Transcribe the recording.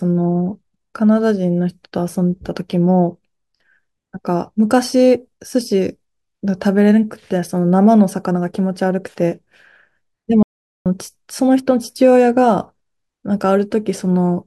の、カナダ人の人と遊んでた時も、なんか昔寿司が食べれなくてその生の魚が気持ち悪くてでものち、その人の父親がなんかある時その